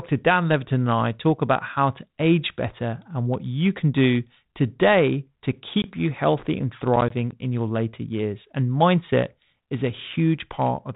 Dr. Dan Levitin and I talk about how to age better and what you can do today to keep you healthy and thriving in your later years. And mindset is a huge part of